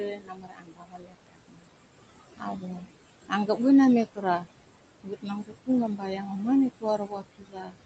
re nango re anga honda te atora avo ang aue na mire to ra ungo te nango tunga bari amo mane to aro vatuja